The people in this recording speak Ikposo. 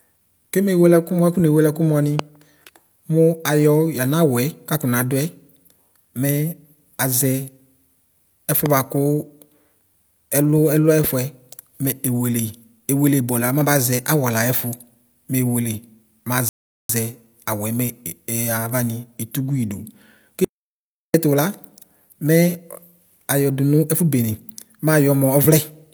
Keme wele ɛkʋ nʋ akɔne wele ɛkʋ mʋani mʋayɔ yanawɛ kakɔ nadʋɛ mɛ aʒɛ ɛfʋɛbʋakʋ ɛlu ɛlʋɛfʋɛ mɛ eseleyi ewele bvala mabuʒɛ awala ɛfʋ mewlle maʒe awʋɛ e avani etʋkʋidʋ kaliɛtʋ la mɛ ayɔdʋnʋ ɛƒʋ bene mayɔ mʋ ɔvlɛ